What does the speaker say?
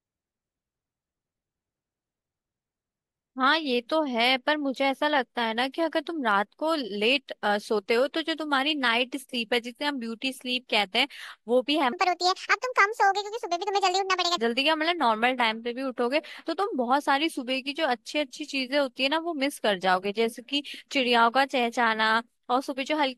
हाँ ये तो है पर मुझे ऐसा लगता है ना कि अगर तुम रात को लेट अ, सोते हो तो जो तुम्हारी नाइट स्लीप है जिसे हम ब्यूटी स्लीप कहते हैं वो भी हैम्पर होती है अब तुम कम सोओगे क्योंकि सुबह भी तुम्हें जल्दी उठना पड़ेगा जल्दी क्या मतलब नॉर्मल टाइम पे भी उठोगे तो तुम बहुत सारी सुबह की जो अच्छी अच्छी चीजें होती है ना वो मिस कर जाओगे जैसे कि चिड़ियाओं का चहचहाना और सुबह जो हल्की